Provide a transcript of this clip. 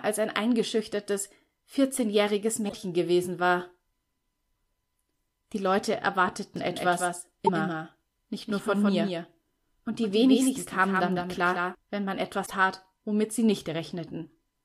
als ein eingeschüchtertes, 14-jähriges Mädchen gewesen war. Die Leute erwarteten etwas, immer, nicht nur von mir. Und die wenigsten kamen damit klar, wenn man etwas tat, womit sie nicht rechneten.